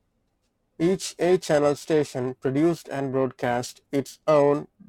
Each A-Channel station produced and broadcast its own